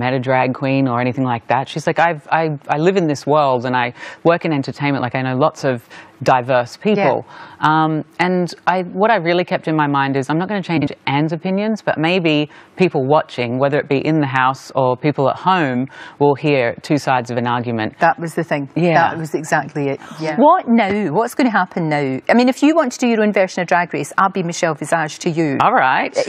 met a drag queen or anything like that?" She's like, "I've I, I live in this world and I work in entertainment. Like I know lots of diverse people. Yeah. Um, and I, what I really kept in my mind is I'm not going to change Ann's opinions, but maybe people watching, whether it be in the house or people at home, will hear two sides of an argument. That was the thing. Yeah. That was exactly it. Yeah. What now? What's going to happen now? I mean, if you want to do your own version of Drag Race, I'll be Michelle Visage to you. All right.